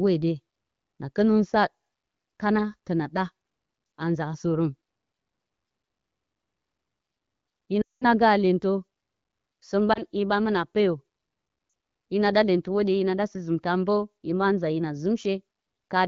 hwode. Na kǝnǝrǝn sa kana tǝna ɗa a nza sǝrǝn. Hina mɨna gǝ haa lyentǝ. sǝ mgban, hin ɓa mɨna peyo. Hina ɗa lyentɨ hwoɗye. hina ɗa sɨ-zɨmtǝ a mbǝ, hin ɓa nza hina zɨmshe. Kaade